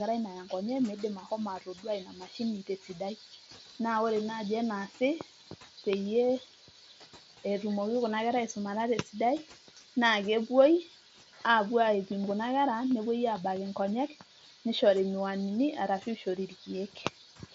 kerai naya inkonyek midim ahomo atodua ina mashini tesidai naa ore naaji enaasi peyie etumoki kuna kera aisumata tesidai naa kepuoi apuo aipim kuna kera nepuoi abak inkonyek nishori imiwanini arashu ishori irkiek.